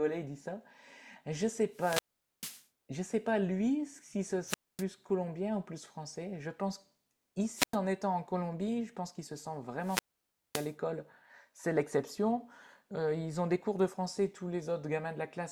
rigoler, il dit ça. Et je sais je sais pas lui s'il se sent plus colombien ou plus français. Je pense ici, en étant en Colombie, je pense qu'il se sent vraiment l'école, c'est l'exception. Euh, ils ont des cours de français, tous les autres gamins de la classe